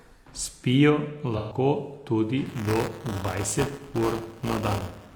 Spijo lahko tudi do dvajset ur na dan.